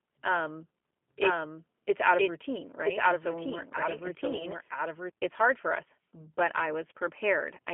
um, it it's out of routine, right? And so when we're out of routine, it's hard for us. But I was prepared. I